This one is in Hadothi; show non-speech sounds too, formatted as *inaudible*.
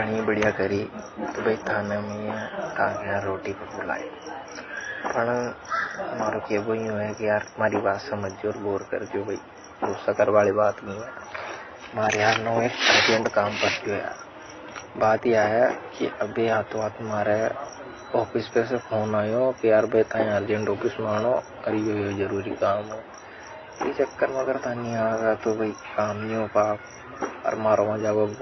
प्रणी बढ़िया करी तो। *unintelligible* घोर कर जो भई रूसा कर वाले बात में है मारी यार नोएक्स अर्जेंट काम पड़ गया बात यह है कि अब यहां तो आप मारे। ऑफिस पर से फोन आयोा प्यार अर्जेंट ऑफिस में आनी ओर यो यो जरूरी काम है इस चक्कर मगर तानी आगा तो वहीं काम। नहीं हो पागो और मारों जाओ